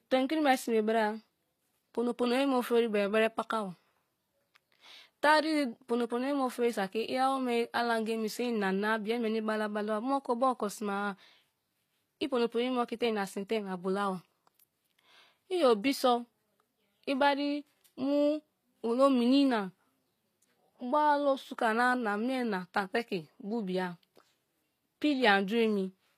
tom'kiri me sime b'ra pono ponoye me ofori be bere pakaba tari pono pono ye me ofori saki awome alanga ȅmi so i ana bia i meni bala bala ba moku bari oko sime a i pono pono ye me oki te ina sin te inagbola ba. I obi so, i bari mu olominina b'ralala osuka na namie na tan te ke bu bia, pilla an jueme